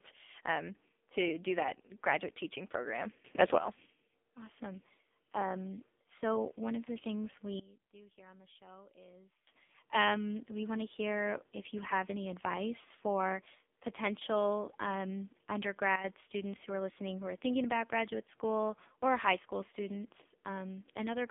um, to do that graduate teaching program as well. Awesome. Um, so, one of the things we do here on the show is um, we want to hear if you have any advice for potential um, undergrad students who are listening who are thinking about graduate school or high school students um, and other